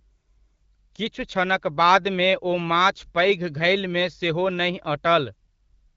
किछु क्षणक बादमे ओ माछ पैघ घैलमे सेहो नहि अटल।